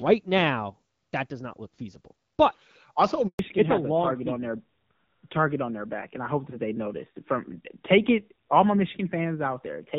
Right now, that does not look feasible. But also, Michigan it's has a, a target season. on their target on their back, and I hope that they noticed. From take it, all my Michigan fans out there, take